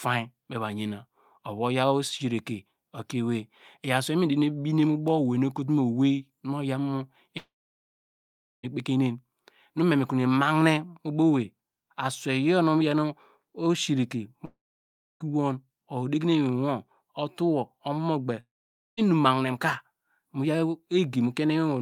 ufainy mu eva ye a, ovu oyaw osireke okier owei, iyor asuwei nu me derene bine mu baw owei nu oyaw mu ekpeke hine, nu me kimine ma hine mu osireke mi won or omomogber inum mahinem ka mu yor egi mu kien ne iwin wor